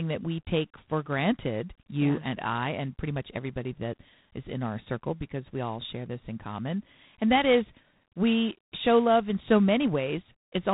that we take for granted, you yeah. and I, and pretty much everybody that is in our circle, because we all share this in common. And that is we show love in so many ways, it's